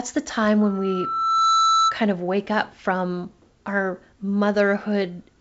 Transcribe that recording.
the time when we kind of wake up from our motherhood